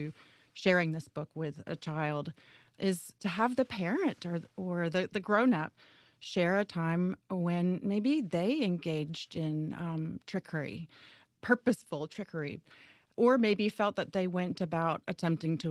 sharing this book with a child is to have the parent or, or the, the grown up share a time when maybe they engaged in um, trickery, purposeful trickery or maybe felt that they went about attempting to